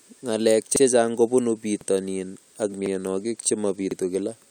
Ng'alek chechang' kopunu pitonin ako mianwogik che mapitu kila